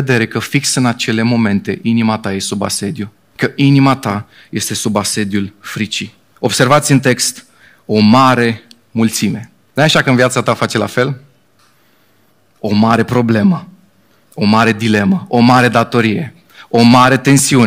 vedere că fix în acele momente inima ta e sub asediu, că inima ta este sub asediul fricii observați în text, o mare mulțime. Nu așa că în viața ta face la fel? O mare problemă, o mare dilemă, o mare datorie, o mare tensiune,